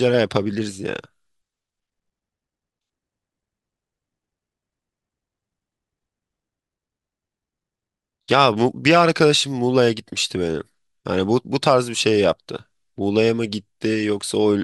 yapabiliriz ya. Ya bu, bir arkadaşım Muğla'ya gitmişti benim. Hani bu, bu tarz bir şey yaptı. Muğla'ya mı gitti yoksa o Ül-